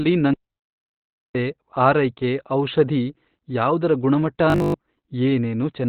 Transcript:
ನಂಗ್ ಆರೈಕೆ, ಔಷಧಿ ಯಾವ್ದರ ಗುಣಮಟ್ಟನೂ ಏನೇನೂ